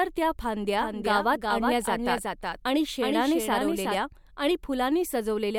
त्या फांद्या गावात आणल्या जातात आणि शेणाने सारवलेल्या आणि फुलांनी सजवलेल्या